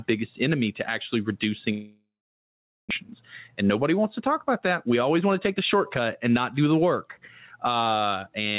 biggest enemy to actually reducing abortions. And nobody wants to talk about that. We always want to take the shortcut and not do the work. Uh,